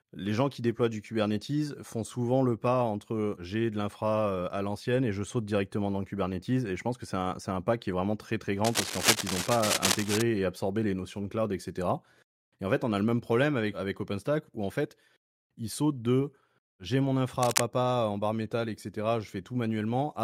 les gens qui déploient du Kubernetes font souvent le pas entre j'ai de l'infra euh, à l'ancienne et je saute directement dans le Kubernetes. Et je pense que c'est un, un, pas qui est vraiment très très grand parce qu'en fait, ils n'ont pas intégré et absorbé les notions de cloud, etc. Et en fait, on a le même problème avec, OpenStack où en fait, ils sautent de j'ai mon infra à papa en barre métal, etc. Je fais tout manuellement